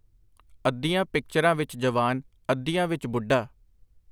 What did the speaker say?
ਅੱਧੀਆਂ ਪਿਕਚਰਾਂ ਵਿਚ ਜਵਾਨ, ਅੱਧੀਆਂ ਵਿਚ ਬੁੱਢਾ.